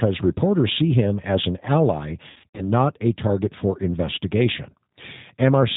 because reporters see him as an ally and not a target for investigation. MRC